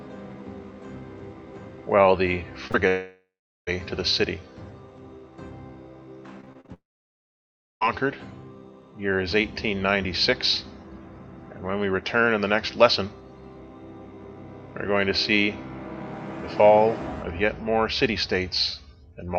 while the frigates way to the city. conquered. Year is 1896. And when we return in the next lesson, we're going to see the fall of yet more city-states and